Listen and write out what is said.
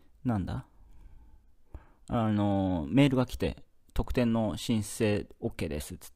なんだあの、メールが来て、特典の申請 OK ですっつっ